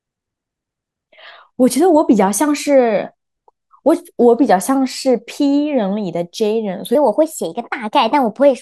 我觉得我比较像是我，我比较像是 P 人里的 J 人，所以我会写一个大概，但我不会